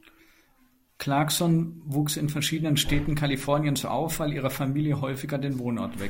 Clarkson wuchs in verschiedenen Städten Kaliforniens auf, weil ihre Familie häufiger den Wohnort